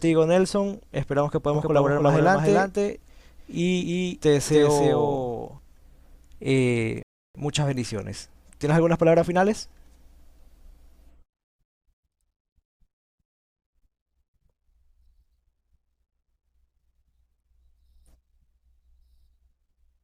contigo, Nelson. Esperamos que podamos colaborar más adelante y te deseo eh, muchas bendiciones. ¿Tienes algunas palabras finales?